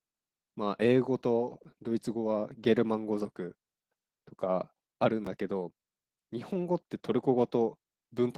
まあ英語とドイツ語はゲルマン語族とかあるんだけど、日本語ってトルコ語と文